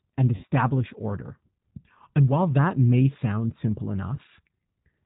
and establish order. And while that may sound simple enough,